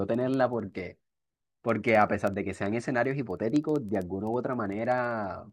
tenerla porque, porque a pesar de que sean escenarios hipotéticos, de alguna u otra manera